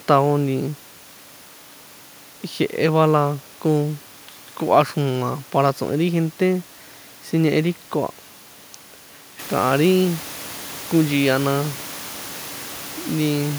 tao nti jie̱he va, la ko koha xro̱a̱ para tso̱hen ri gente siñehe ri ko a xi̱kaha ri konchi̱a na, nti